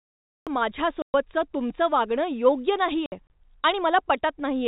माझ्यासोबतच तुमचं वागणं योग्य नाहीये आणि मला पटत नाहीये